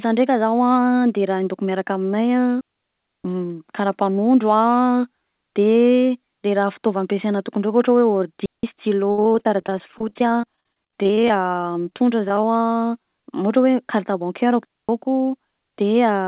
hiasa ndraika zaho a, raha hindaoko miaraka aminahy a: karapanondro a, de le raha fitaovam-piasana tokony ndreo ohatra hoe ordi, stylo, taratsy fotsy a de a mitondra zaho a ohatra hoe carte bancaire-ko hindaoko de